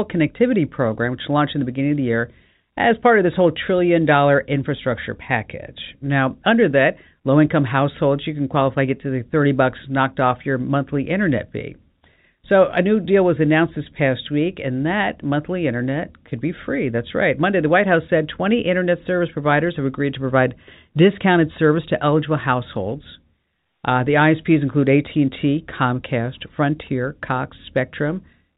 Connectivity Program, which launched in the beginning of the year as part of this whole trillion dollar infrastructure package. Now, under that, low income households, you can qualify get to the 30 bucks knocked off your monthly internet fee. So, a new deal was announced this past week, and that monthly internet could be free. That's right. Monday, the White House said 20 internet service providers have agreed to provide discounted service to eligible households. Uh, the ISPs include AT&T, Comcast, Frontier, Cox, Spectrum,